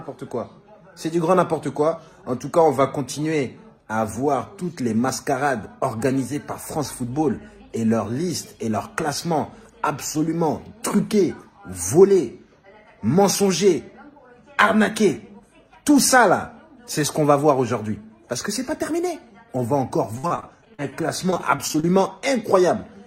n'importe quoi. C'est du grand n'importe quoi. En tout cas, on va continuer à voir toutes les mascarades organisées par France Football et leur liste et leur classement absolument truqué, volé, mensonger, arnaqués, Tout ça là, c'est ce qu'on va voir aujourd'hui. Parce que c'est pas terminé. On va encore voir un classement absolument incroyable.